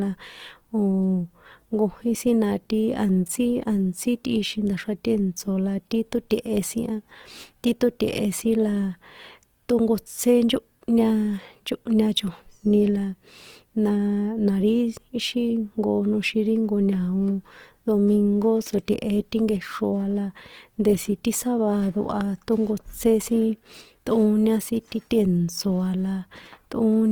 la o̱ nkojín na ti a̱ntsí, a̱ntsí, tꞌixin nda̱xra tièntso̱ la ti ṭóte̱he sin a, ti ṭóte̱he̱ sin la ṭónkotsé nchónhña, nchónhña chojni la, naaaa, na ri íxin nko noxin ri nko ña̱o domingo tso̱tehe̱ ti nkexro a la, ndesi ti sábado a ṭónkotsé sin tꞌóña sin ti tèntso̱ a la, ṭꞌóña